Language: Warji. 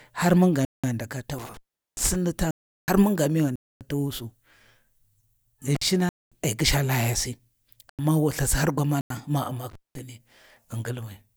har munga ghi ndaka ga tawaa, Sinni tani har munga miyau ghi tawusu, Ghinshina ai gyisha Layasi, amma wulthasi har gwamana’a ma U’ma lthini ghi ngilmi.